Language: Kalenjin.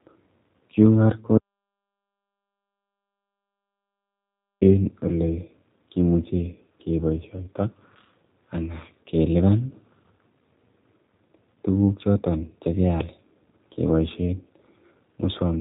quick recognition en olikimuche kebaisiato anan keliban tukuk choton chekeal keboisien